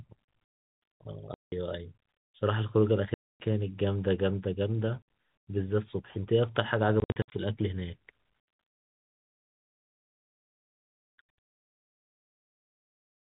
آه أيوه أيوه بصراحة الخروجة الأخيرة كانت جامدة جامدة جامدة بالذات صبح أنت إيه أكتر حاجة عجبتك في الأكل هناك؟